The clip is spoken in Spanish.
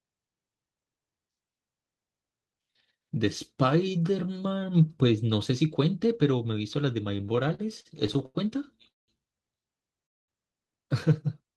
De Spider-Man, pues no sé si cuente, pero me he visto las de Miles Morales. ¿Eso cuenta?